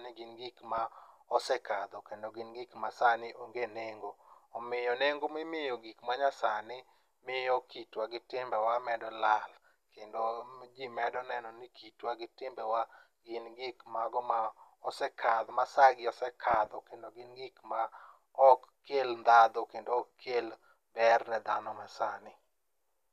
ni gin gik mosekadho kendo gin gik masani onge nengo. Omiyo nengo mimiyo gik manyasani miyo kitwa gi timbewa medo lal, kendo ji medo neno ni kitwa gi timbewa gin gik mago ma osekadho ma sagi osekadho, kendo gin gik ma ok kel ndhadhu kendo ok kel ber ne dhano masani.